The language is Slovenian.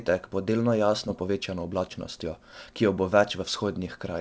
petek bo delno jasno povečano oblačnostjo, ki jo bo več v vzhodnih